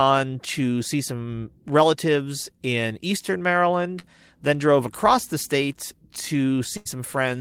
on to see some relatives in Eastern Maryland. Then drove across the state to see some friends